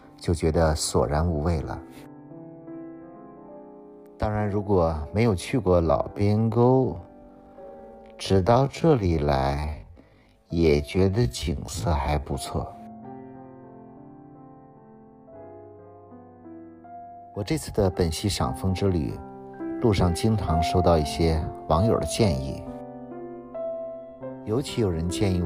就觉得索然无味了。当然，如果没有去过老边沟，只到这里来，也觉得景色还不错。我这次的本溪赏枫之旅，路上经常收到一些网友的建议，尤其有人建议